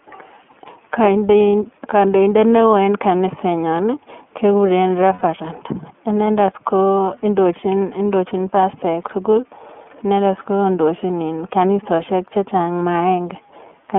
Kandoindet neo eng kanisetnyo kekure Reverend inendet kondochin pastaek tugul. Inendet kondochin kanisosiek chechang ma agenge.